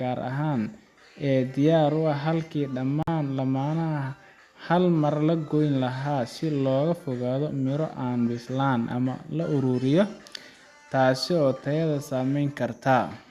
gaar ah ee diyaar ah halkii dhammaan laamaha hal mar loo goyn lahaa si looga fogaado in miro aan bislaan la aruuriyo taasoo tayada saameyn karta